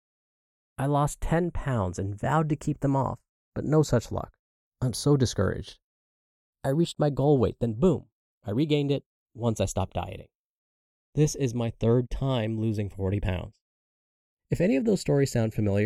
I lost 10 pounds and vowed to keep them off, but no such luck. I'm so discouraged. I reached my goal weight, then boom, I regained it once I stopped dieting. This is my third time losing 40 pounds. If any of those stories sound familiar,